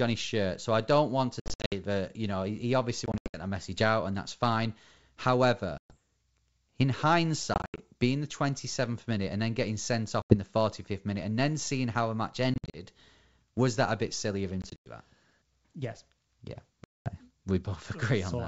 on his shirt. So I don't want to say that, you know, he obviously wanted to get that message out, and that's fine. However, in hindsight, being the 27th minute and then getting sent off in the 45th minute and then seeing how a match ended, was that a bit silly of him to do that? Yes. Yeah. we both agree on that.